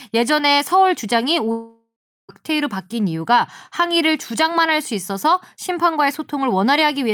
예전에 서울 주장이 곽태희로 바뀐 이유가 항의를 주장만 할 수 있어서 심판과의 소통을 원활히 하기